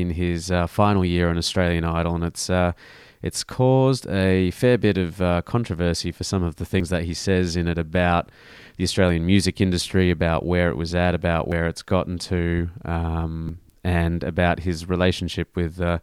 his uh, final year on Australian Idol, and it's uh, it's caused a fair bit of uh, controversy for some of the things that he says in it about the Australian music industry, about where it was at, about where it's gotten to. Um, and about his relationship with uh,